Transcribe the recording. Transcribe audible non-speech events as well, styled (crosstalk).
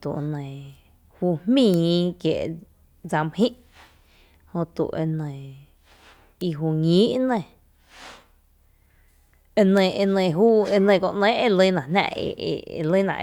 ju jmíií kié’ dsa my jï’ jötu e nɇɇ ju ñíií’ nɇ, e nɇ (hesitation) e nɇ júu, e nɇ bá nɇɇ’ e lɇ na